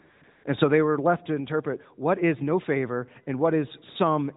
And so they were left to interpret what is no favor and what is some